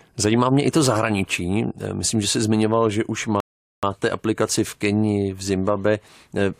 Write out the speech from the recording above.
Zajímá mě i to zahraničí. Eh, myslím, že jsi zmiňoval, že už máte aplikaci v Keni, v Zimbabwe. Eh,